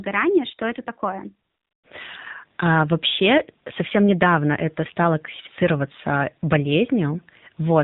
выгорание, что это такое? А вообще, совсем недавно это стало классифицироваться болезнью. ВОЗ